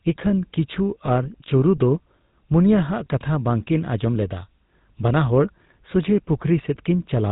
ᱤᱠᱷᱟᱹᱱ ᱠᱤᱪᱩ ᱟᱨ ᱪᱳᱨᱩ ᱫᱚ ᱢᱩᱱᱤᱭᱟ ᱦᱟᱜ ᱠᱟᱛᱷᱟ ᱵᱟᱝ ᱠᱤᱱ ᱟᱸᱡᱚᱢ ᱞᱮᱫᱼᱟ ᱾ᱵᱟᱱᱟ ᱦᱚᱲ ᱥᱚᱡᱷᱮ ᱯᱩᱠᱷᱨᱤ ᱥᱮᱫ ᱠᱤᱱ ᱪᱟᱞᱟᱣ